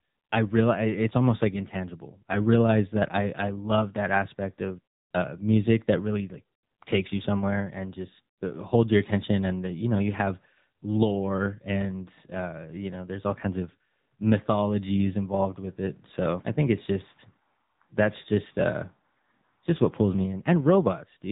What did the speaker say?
I realize it's almost like intangible. I realize that I I love that aspect of uh, music that really like takes you somewhere and just uh, holds your attention and the, you know you have lore and uh, you know there's all kinds of mythologies involved with it. So I think it's just that's just uh just what pulls me in. And robots,